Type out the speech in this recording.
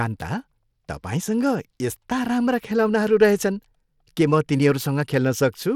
कान्ता, तपाईँसँग यस्ता राम्रा खेलौनाहरू रहेछन्। के म तिनीहरूसँग खेल्न सक्छु?